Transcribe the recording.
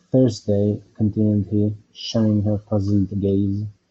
Thursday,’ continued he, shunning her puzzled gaze.